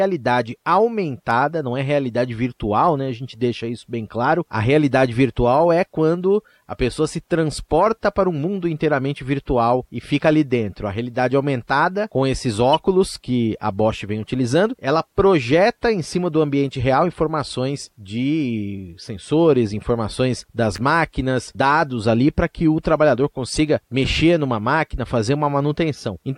realidade aumentada, não é realidade virtual, né? A gente deixa isso bem claro. A realidade virtual é quando a pessoa se transporta para um mundo inteiramente virtual e fica ali dentro. A realidade aumentada, com esses óculos que a Bosch vem utilizando, ela projeta em cima do ambiente real informações de sensores, informações das máquinas, dados ali para que o trabalhador consiga mexer numa máquina, fazer uma manutenção. Então,